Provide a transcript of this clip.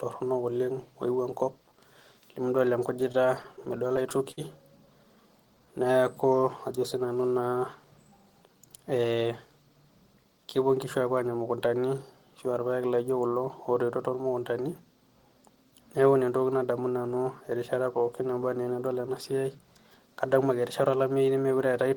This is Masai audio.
torok oyeuo enkop ,midol enkujita midol aitoki ,neeku naa kepuo nkishu apuo aanya mukuntani ashua irpaek laijo kulo neeku ina entoki nadamu nanu erishata pookin nadol ena siai kadamu ajo erishata olameyu nameetae